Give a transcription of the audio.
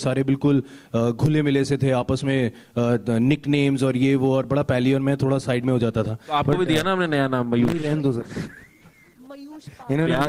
सारे बिल्कुल uh, घुले मिले से थे आपस में निक uh, नेम्स और ये वो और बड़ा पहली और मैं थोड़ा साइड में हो जाता था आपको भी दिया uh, ना हमने नया नाम मयूर रहने दो सर इन्होंने